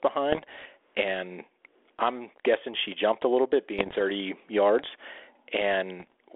behind and i'm guessing she jumped a little bit being 30 yards and